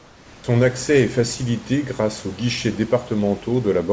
Son accès est facilité grâce aux guichets départementaux de la